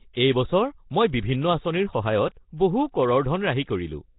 এই বছৰ মই বিভিন্ন আঁচনিৰ সহায়ত বহু কৰৰ ধন ৰাহি কৰিলোঁ।